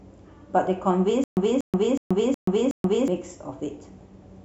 but they convince makes of it